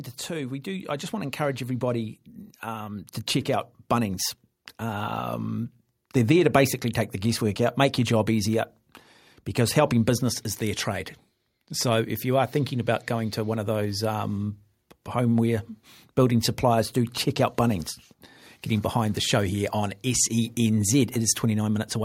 too, we do. I just want to encourage everybody um, to check out Bunnings. Um, they're there to basically take the guesswork out, make your job easier, because helping business is their trade. So if you are thinking about going to one of those um, homeware building suppliers, do check out Bunnings. Getting behind the show here on SENZ. It is 29 minutes away